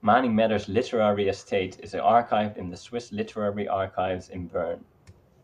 Mani Matter's literary estate is archived in the Swiss Literary Archives in Bern.